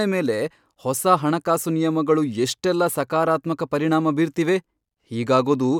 ಮೇಲೆ ಹೊಸ ಹಣಕಾಸು ನಿಯಮಗಳು ಎಷ್ಟೆಲ್ಲ ಸಕಾರಾತ್ಮಕ ಪರಿಣಾಮ ಬೀರ್ತಿವೆ, ಹೀಗಾಗೋದು